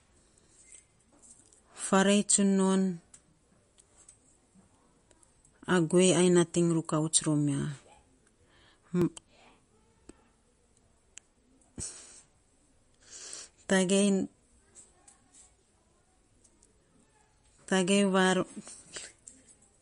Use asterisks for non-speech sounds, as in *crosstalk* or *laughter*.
faarei tsun non, a guei ain nating rukauts rom ya *hesitation* *noise* tagei tagei